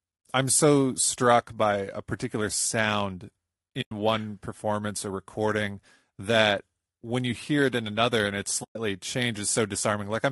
I'm so struck by a particular sound in one performance or recording that when you hear it in another and it slightly changes so disarming like i'm